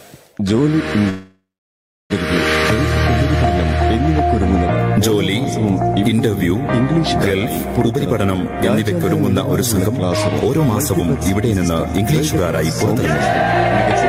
ജോലി ഇന്റർവ്യൂ ജോലി interview English ഉപരിപഠനം എന്നിവയ്ക്കൊരുങ്ങുന്ന ഒരു സംഘം ഓരോ മാസവും ഇവിടെ നിന്ന് ഇംഗ്ലീഷുകാരായി പുറത്തിറങ്ങുന്നു